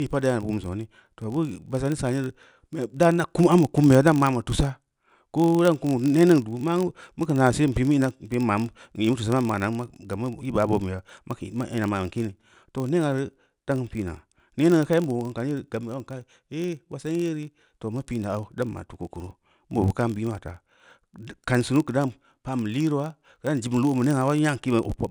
nii pa’at da’a a, da’a kum sone toh be ba’asa’a yeru’u ma da’a əm da’a kum nda’a a, ba kum be a ma’am bə tu’usu’a ko’o an da’a kum né niŋ du’u mma’a gə mə am myi, a tusu’a mma’n ma’ana’a gəb m i’ ba’a boom bé ya’a ma’a ka’ an, a’a ina’a ma’an kinii toh ne ya’a rə da’a kan piin’a niŋ ga’am na wey kwan yeru’u gab be’ ya’a woŋ kai i’ ba’asa’an yeru’u toh nə piina’a da’an, a’a ta’a də ka’an sal nu’u kə da’an pa’an bəliirowa’a nda’an jiim ba ra bə neya’a ba’a nya’a kenan ‘o’ pa’a